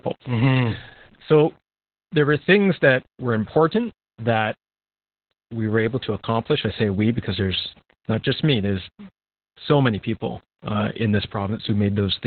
Mm-hmm. So there were things that were important that we were able to accomplish. I say we because there's not just me, there's so many people uh, in this province who made those